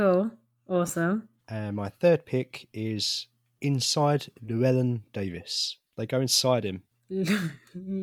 Cool. Awesome. And my third pick is Inside Llewellyn Davis. They go inside him